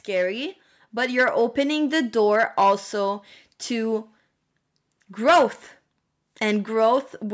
scary, but you're opening the door also to growth. And growth